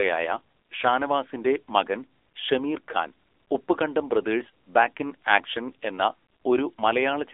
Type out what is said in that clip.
ഷാനവാസിൻ്റെ മകൻ Shameer Khan, 'Uppukandam brothers back in action' എന്ന ഒരു മലയാള